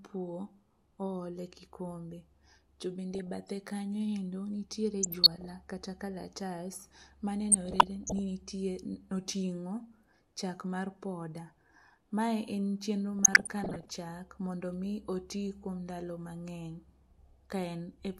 mopwo oole kikombe to bende bathe kanyo endo nitiere jwala kata kalatas manenore ni oting'o chak mar poda. Mae en chenro mar kano chak mondo omi oti kuom ndalo mang'eny ka en e